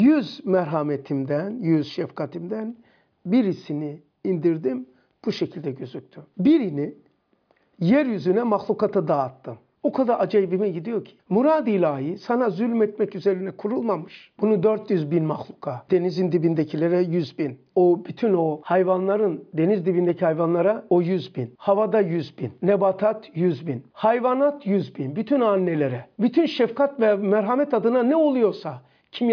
yüz merhametimden, yüz şefkatimden birisini indirdim, bu şekilde gözüktü. Birini yeryüzüne mahlukata dağıttım o kadar acayibime gidiyor ki. Murad ilahi sana zulmetmek üzerine kurulmamış. Bunu 400 bin mahluka, denizin dibindekilere 100 bin. O bütün o hayvanların, deniz dibindeki hayvanlara o 100 bin. Havada 100 bin. Nebatat 100 bin. Hayvanat 100 bin. Bütün annelere. Bütün şefkat ve merhamet adına ne oluyorsa